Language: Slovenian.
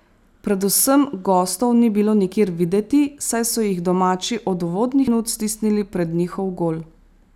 Predvsem gostov ni bilo nikjer videti, saj so jih domači od uvodnih minut stisnili pred njihov gol.